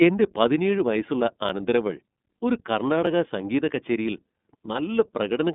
എന്റെ പതിനേഴ് വയസ്സുള്ള അനന്തരവൾ ഒരു കർണാടക സംഗീത കച്ചേരിയിൽ നല്ല പ്രകടനം